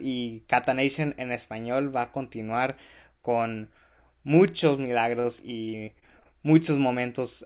y Catanation en español va a continuar con muchos milagros y muchos momentos